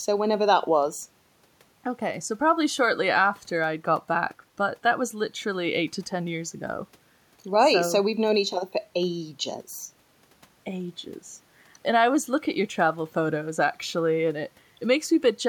so whenever that was. Okay, so probably shortly after I got back, but that was literally eight to ten years ago. Right, so, so we've known each other for ages. Ages. And I always look at your travel photos actually, and it, it makes me a bit